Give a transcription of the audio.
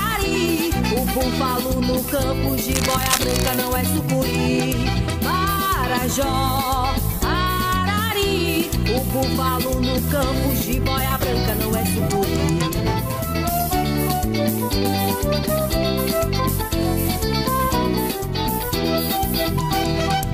o búfalo no campo, boia branca não é sucuri. Marajó. Búfalo no campo, jiboia branca não é suburbio.